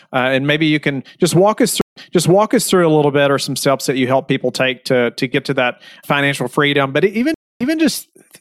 Uh, and maybe you can just walk us through a little bit or some steps that you help people take to to get to that financial freedom, but even just